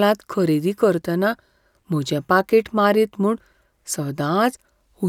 मॉलांत खरेदी करतना म्हजें पाकीट मारीत म्हूण सदांच